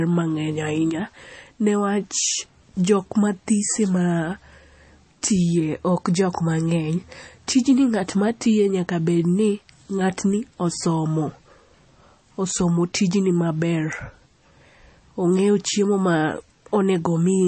mang'eny ahinya newach jok mathis ema tiye, ok jok mang'eny. tijni ng'at matiye nyaka bedni ,ng'atni osomo, osomo tijni maber. Onge'yo chiemo ma onego omi